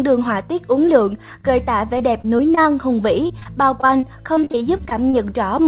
đường họa tiết uống lượng, gợi tả vẻ đẹp núi non hùng vĩ, bao quanh không chỉ giúp cảm nhận rõ